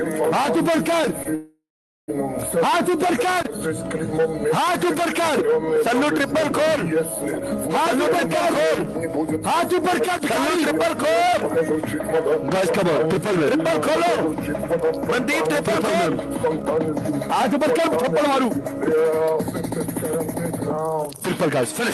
А ты паркар! А ты паркар! ہاتھ اوپر کر سلو ٹرپل کھول ہاتھ اوپر کیا کھول ہاتھ اوپر کیا سلو ٹرپل کھول گائز کم آؤ ٹرپل میں ٹرپل کھولو مندیپ ٹرپل کھول ہاتھ اوپر کیا تھپڑ مارو ٹرپل گائز فنش